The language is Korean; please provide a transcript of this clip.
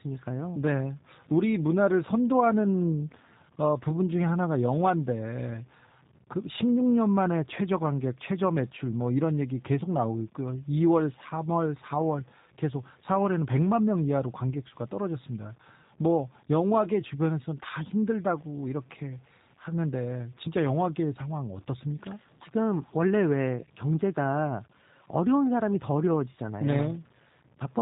있으니까요. 네, 우리 문화를 선도하는 어, 부분 중에 하나가 영화인데 그 16년 만에 최저 관객, 최저 매출 뭐 이런 얘기 계속 나오고 있고요. 2월, 3월, 4월 계속 4월에는 100만 명 이하로 관객 수가 떨어졌습니다. 뭐 영화계 주변에서는 다 힘들다고 이렇게 하는데 진짜 영화계 상황 어떻습니까? 지금 원래 왜 경제가 어려운 사람이 더 어려워지잖아요. 네. 바꿔